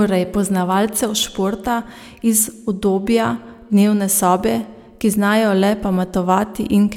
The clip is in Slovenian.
Torej poznavalcev športa iz udobja dnevne sobe, ki znajo le pametovati in